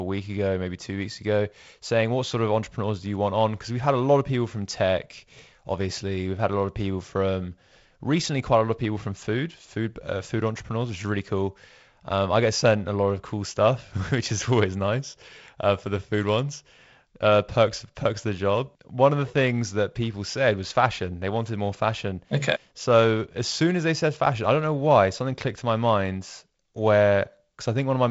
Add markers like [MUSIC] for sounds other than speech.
week ago, maybe two weeks ago, saying what sort of entrepreneurs do you want on? Because we've had a lot of people from tech. Obviously, we've had a lot of people from recently quite a lot of people from food, food, uh, food entrepreneurs, which is really cool. Um, I get sent a lot of cool stuff, [LAUGHS] which is always nice uh, for the food ones uh, perks perks of the job. One of the things that people said was fashion. They wanted more fashion. Okay. So as soon as they said fashion, I don't know why something clicked to my mind where because I think one of my